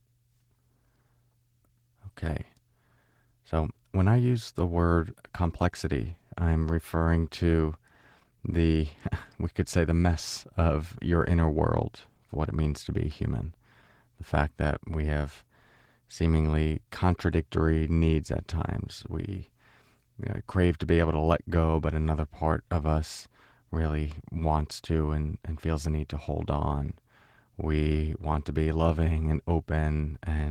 okay. So, when I use the word complexity, I'm referring to the, we could say, the mess of your inner world, what it means to be human. The fact that we have seemingly contradictory needs at times. We you know, crave to be able to let go, but another part of us really wants to and, and feels the need to hold on. We want to be loving and open, and